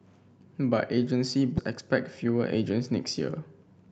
but agency expect fewer agents next year